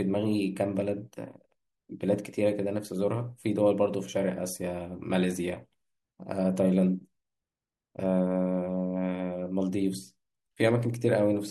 دماغي كام بلد بلاد كتيرة كده نفسي أزورها في دول برضو في شرق آسيا ماليزيا آه... تايلاند آه... مالديفز في أماكن كتير أوي نفسي